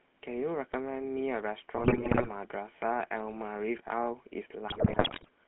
Can YOU recommend Me A Restaurant near Madrasah Al Maarif Al Islamiah